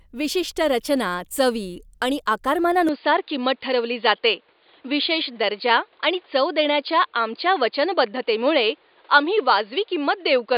विशिष्ट रचना, चवी आणि आकारमानानुसार किंमत ठरवली जाते. विशेष दर्जा आणि चव देण्याच्या आमच्या वचनबद्धतेमुळे आम्ही वाजवी किंमत देऊ